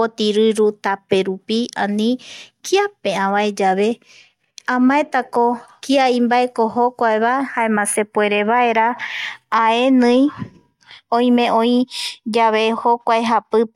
korepotiriru taperupi ani kiape avaeyave amaetako kia imbaeko jokuae jaema sepuerevaera aenii oime oi yave jokua japipe